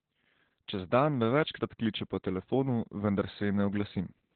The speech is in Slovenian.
Čez dan me večkrat kliče po telefonu, vendar se ji ne oglasim.